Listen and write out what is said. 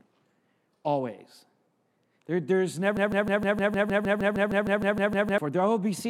Always. There, there's never forward. There will be